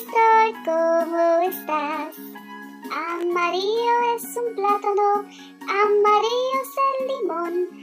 estoy, ¿cómo estás? Amarillo es un plátano, amarillo es el limón,